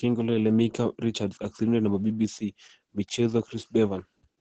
King'olole Micah Richards ak sirindet nebo BBC Michezzo Chris Bevan